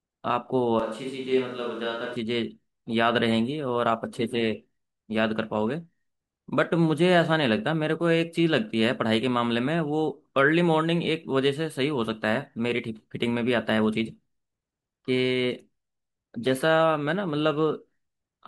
आपको अच्छी चीज़ें मतलब ज़्यादातर चीज़ें याद रहेंगी और आप अच्छे से याद कर पाओगे बट मुझे ऐसा नहीं लगता मेरे को एक चीज़ लगती है पढ़ाई के मामले में वो अर्ली मॉर्निंग एक वजह से सही हो सकता है मेरी ठीक फिटिंग में भी आता है वो चीज़ कि जैसा मैं ना मतलब